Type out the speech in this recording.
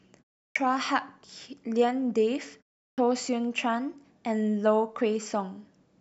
Chua Hak Lien Dave Teo Soon Chuan and Low Kway Song